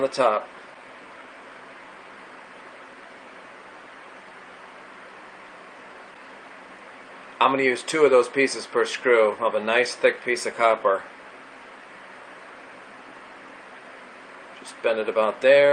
the top. I'm going to use two of those pieces per screw of a nice thick piece of copper. Just bend it about there.